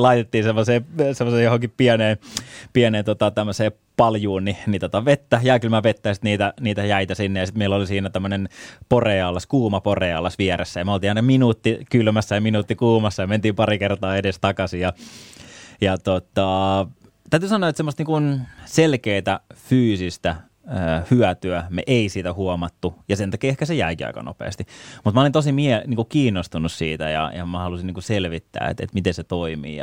laitettiin semmoiseen, johonkin pieneen, pieneen tota, tämmöiseen paljuun niin, niin tota vettä, jääkylmää vettä ja sitten niitä, niitä jäitä sinne. Ja sitten meillä oli siinä tämmöinen porealas, kuuma porealas vieressä. Ja me oltiin aina minuutti kylmässä ja minuutti kuumassa ja mentiin pari kertaa edes takaisin. Ja, ja tota, Täytyy sanoa, että semmoista niin selkeää fyysistä hyötyä me ei siitä huomattu ja sen takia ehkä se jäikin aika nopeasti. Mutta mä olin tosi mie- kuin niinku kiinnostunut siitä ja, ja mä halusin niin kuin selvittää, että että miten se toimii ja